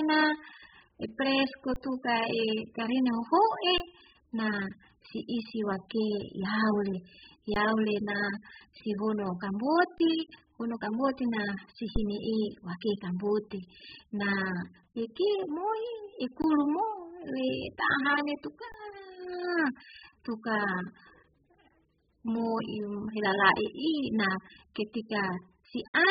epres kotuka e karinya hoho'e na si'isi wake yaule yaule na sihono kamboti hono kamboti na sisi ne'e wake kamboti na heki mo'i ekulo mo le tahane tukaaa tuka mo'ium hilalai'i na ketika si'ane